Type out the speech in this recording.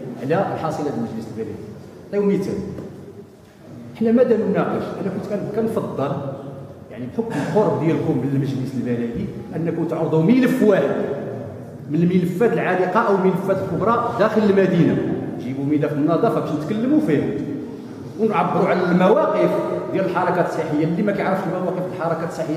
على الحاصله المجلس البلدي نعطيو مثال حنا ماذا نناقش انا كنت كنفضل يعني بحكم القرب ديالكم بالمجلس البلدي انكم تعرضوا ملف واحد من الملفات العالقه او الملفات الكبرى داخل المدينه جيبوا ملف النظافه باش نتكلموا فيه ونعبروا على المواقف ديال الحركات الصحيه اللي ما كيعرفش المواقف الحركات الصحيه